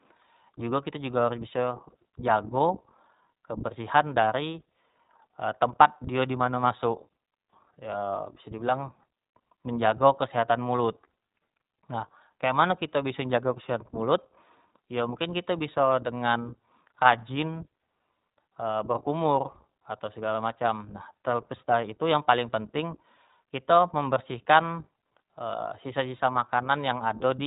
biso jago, kebersihan dari tempat dio dimano masuk, yo bisa dibilang menjago kesehtan mulut. nah kek mano kito biso menjago kesehatan mulut, yo mungkin kito biso, dengan rajin berkumur, atau segala macam, nah terlepas dari itu yang paling penting, kito membersihkan sisa-sisa makanan yang ado di